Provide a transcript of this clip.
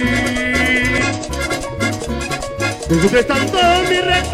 donde están todos mis